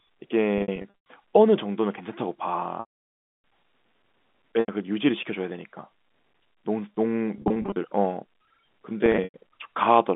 이게 어느 정도는 괜찮다고 봐. 왜냐 그 유지를 시켜줘야 되니까 농 농 농부들. 어. 근데 좀 가하더라고.